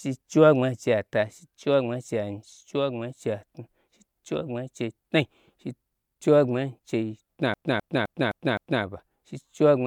shi chiwagbmanyi nchei ata, shi chiwagbamanyinchei anyi, shi chi wagbmanyi chei atnu, shichiwa gbmanyi chei tnai, shi chiwagbmanyi chei tna ba, shi chiwa